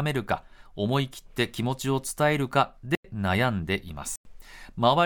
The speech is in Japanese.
めるか思い切って気持ちを伝えるかで悩んでいます周